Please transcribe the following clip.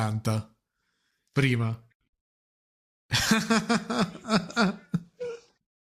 Taranta. Prima.